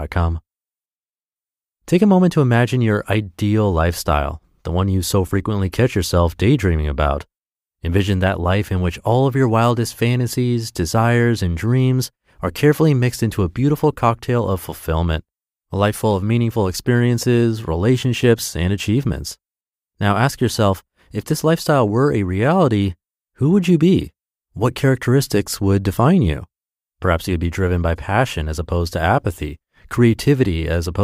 Take a moment to imagine your ideal lifestyle, the one you so frequently catch yourself daydreaming about. Envision that life in which all of your wildest fantasies, desires, and dreams are carefully mixed into a beautiful cocktail of fulfillment a life full of meaningful experiences, relationships, and achievements. Now ask yourself if this lifestyle were a reality, who would you be? What characteristics would define you? Perhaps you'd be driven by passion as opposed to apathy, creativity as opposed